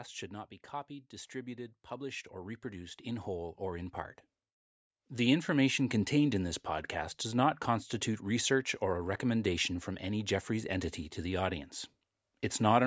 should not be copied, distributed, published, or reproduced in whole or in part. The information contained in this podcast does not constitute research or a recommendation from any Jefferies entity to the audience. It's not